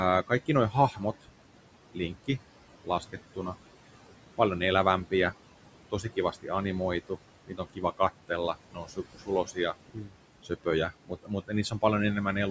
Ää, kaikki nuo hahmot, linkki laskettuna, paljon elävämpiä, tosi kivasti animoitu, niitä on kiva kattella, ne on su- sulosia, mm. söpöjä, mutta, mutta niissä on paljon enemmän eloa,